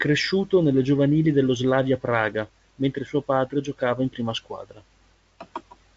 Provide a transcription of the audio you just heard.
Cresciuto nelle giovanili dello Slavia Praga, mentre suo padre giocava in prima squadra.